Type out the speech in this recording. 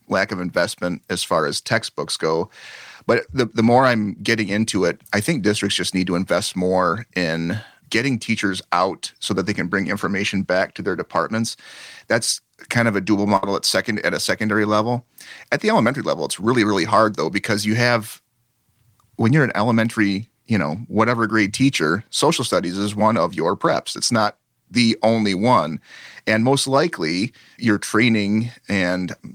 lack of investment as far as textbooks go, but the, the more I'm getting into it, I think districts just need to invest more in getting teachers out so that they can bring information back to their departments. That's kind of a dual model at second at a secondary level. At the elementary level, it's really really hard though because you have when you're an elementary, you know, whatever grade teacher, social studies is one of your preps. It's not the only one. And most likely, your training and